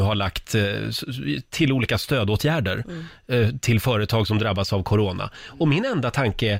har lagt eh, till olika stödåtgärder mm. eh, till företag som drabbas av corona. Och min enda tanke är,